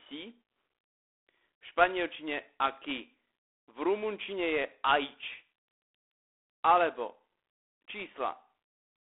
isi, v španielčine aki, v rumunčine je aič. Alebo čísla